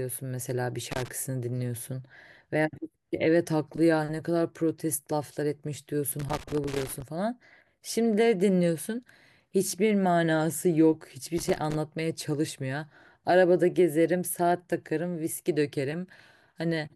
diyorsun mesela bir şarkısını dinliyorsun veya evet haklı ya ne kadar protest laflar etmiş diyorsun haklı buluyorsun falan şimdi de dinliyorsun hiçbir manası yok hiçbir şey anlatmaya çalışmıyor arabada gezerim saat takarım viski dökerim hani